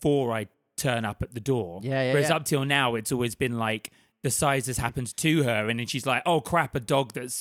before I turn up at the door. Yeah, yeah. Whereas yeah. up till now, it's always been like the size has happened to her, and then she's like, oh crap, a dog that's